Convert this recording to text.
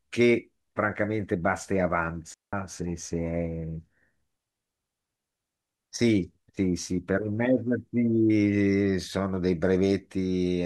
che francamente basta e avanza se, se è Sì, sì, sì, per immergersi sono dei brevetti